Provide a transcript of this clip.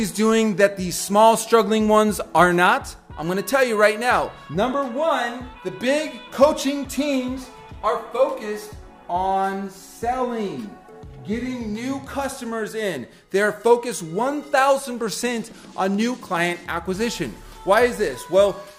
doing that the small, struggling ones are not? I'm gonna tell you right now. Number one, the big coaching teams are focused on selling, getting new customers in. They're focused 1000% on new client acquisition. Why is this? Well,